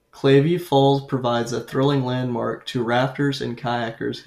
Clavey Falls provides a thrilling landmark to rafters and kayakers